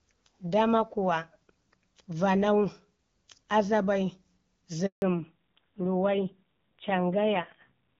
damakuwa, vanau, azabai, zəgəm, ruwai cangaya,